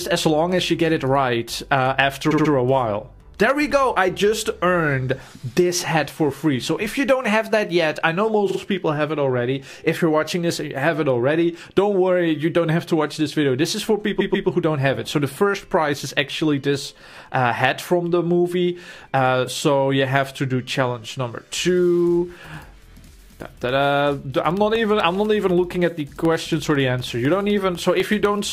as long as you get it right uh, after a while. There we go, I just earned this hat for free. So if you don't have that yet, I know most people have it already. If you're watching this and you have it already, don't worry, you don't have to watch this video. This is for people who don't have it. So the first prize is actually this uh, hat from the movie. Uh, so you have to do challenge number two. Da, da, da. I'm not even I'm not even looking at the questions or the answer. You don't even so if you don't